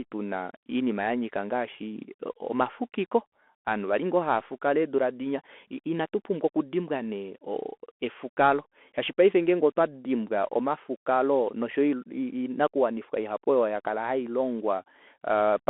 tuna oinima yanyika ngaashi omafukiko ovanhu vali ngoo hafuka eedula dinya ina tupumbwa okudimbwa nee efukalo shaashi ngenge paife otwa dimbwa omafukalo oshoyo oinakuwanifwa ihapu oyo yakala hailongwa